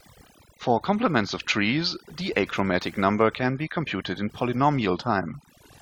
For complements of trees, the achromatic number can be computed in polynomial time.